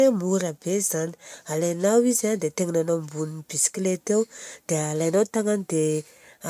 a mora be izany. Alainao izy an, dia atenginanao ambony bisikileta eo. Dia alainao tagnany dia